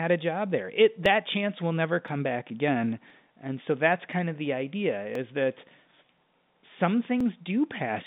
had a job there. It that chance will never come back again. And so that's kind of the idea is that some things do pass